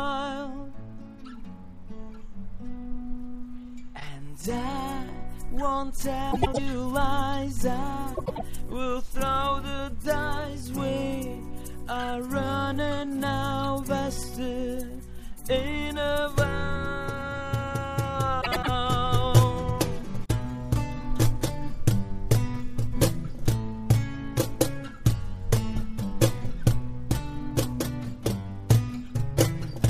while. And I won't tell you lies. I We'll throw the dice we are running now faster in a vow.